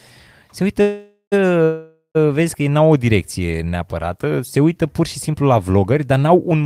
se uită, vezi că ei n-au o direcție neapărată, se uită pur și simplu la vlogări, dar n-au un